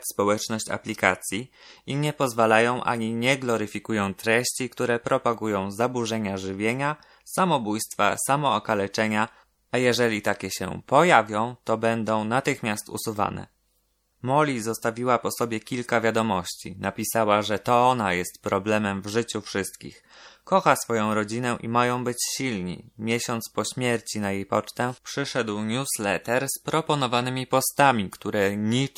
społeczność aplikacji i nie pozwalają ani nie gloryfikują treści, które propagują zaburzenia żywienia, samobójstwa, samookaleczenia, a jeżeli takie się pojawią, to będą natychmiast usuwane. Molly zostawiła po sobie kilka wiadomości. Napisała, że to ona jest problemem w życiu wszystkich. Kocha swoją rodzinę i mają być silni. Miesiąc po śmierci na jej pocztę przyszedł newsletter z proponowanymi postami, które niczym